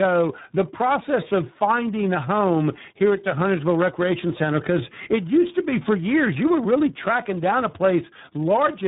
go. The process of finding a home here at the Huntersville Recreation Center, because it used to be for years you were really tracking down a place large